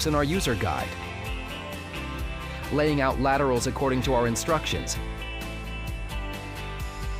in our user guide, laying out laterals according to our instructions,